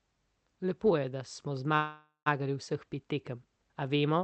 Lepo je, da smo zmagali vseh pet tekem, a vemo,